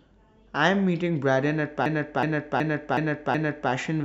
I Am meeting Braden At Passion